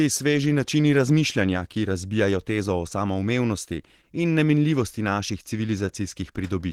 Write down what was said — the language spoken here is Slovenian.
sveži načini razmišljanja, ki razbijajo tezo o samoumevnosti in neminljivosti naših civilizacijskih pridobitev.